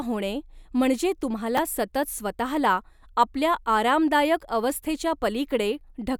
होणे म्हणजे तुम्हाला सतत स्वतःला आपल्या आरामदायक अवस्थेच्यापलीकडे